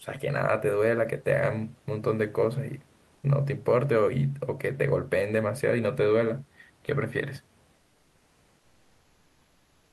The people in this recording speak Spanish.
sea, que nada te duela, que te hagan un montón de cosas y no te importe, o, y- o que te golpeen demasiado y no te duela. ¿Qué prefieres?